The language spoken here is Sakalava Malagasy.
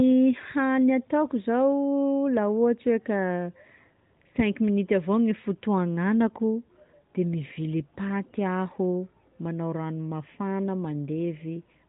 hany ataoko zao laha ohatsy hoe ka cinq minuty avao gny fotoa agnanako de mivily paty aho, manao rano mafana mandevy,